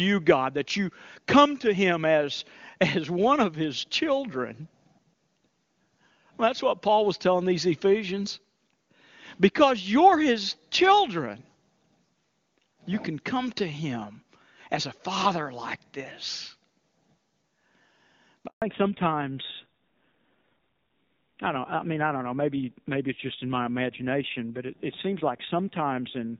God, that you come to Him as, as one of His children. Well, that's what Paul was telling these Ephesians. Because you're His children, you can come to Him as a father like this. But think sometimes, I don't. I mean, I don't know. Maybe maybe it's just in my imagination, but it, it seems like sometimes in